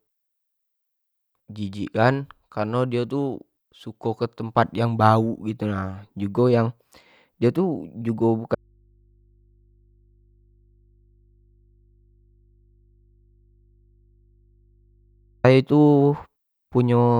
jijik kan, kareno diok tu suko ketempat yang bauk gitu nah, jugo dio tu jugo bukan sayo tu punyo